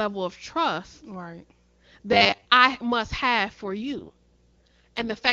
level of trust right that i must have for you and the fact